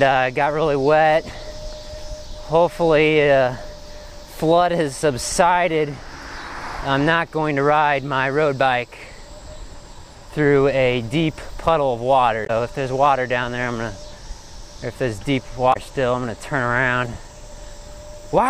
uh, got really wet. Hopefully, uh, flood has subsided. I'm not going to ride my road bike through a deep puddle of water. So if there's water down there, I'm gonna if there's deep water still, I'm gonna turn around. Wow,